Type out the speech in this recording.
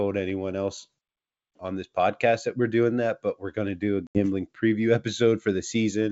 told anyone else on this podcast that we're doing that, but we're going to do a gambling preview episode for the season,